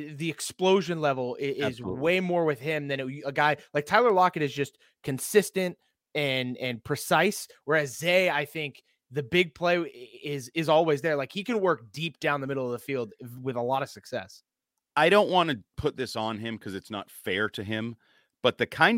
eh, the explosion level is, Absolutely. way more with him than it, a guy like Tyler Lockett is just consistent and and precise. Whereas Zay, I think the big play is is always there. Like he can work deep down the middle of the field with a lot of success. I don't want to put this on him because it's not fair to him, but the kind